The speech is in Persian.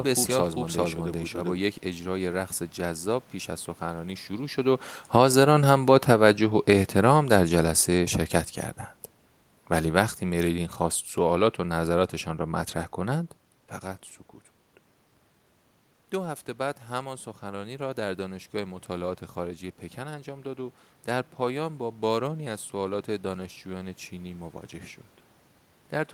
بسیار خوب سازماندهی شده بود و با یک اجرای رقص جذاب پیش از سخنرانی شروع شد و حاضران هم با توجه و احترام در جلسه شرکت کردند. ولی وقتی مریلین خواست سوالات و نظراتشان را مطرح کنند، فقط سکوت دو هفته بعد همان سخنرانی را در دانشگاه مطالعات خارجی پکن انجام داد و در پایان با بارانی از سوالات دانشجویان چینی مواجه شد. در